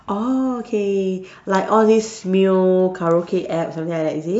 orh okay like all these new karaoke app something like that is